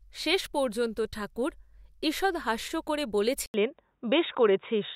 শেষ পর্যন্ত ঠাকুর ঈষৎ হাস্য করে বলেছিলেন বেশ করেছিস